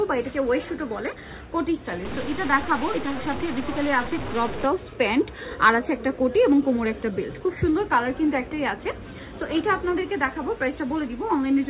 বা এটাকে ওয়েট বলে কোটি স্টাইলের তো এটা দেখাবো এটার সাথে বেসিক্যালি আছে ক্রপ টপস প্যান্ট আর আছে একটা কোটি এবং কোমরে একটা বেল্ট খুব সুন্দর কালার কিন্তু একটাই আছে সো এটা আপনাদেরকে দেখাবো প্রাইসটা বলে দিব অনলাইনের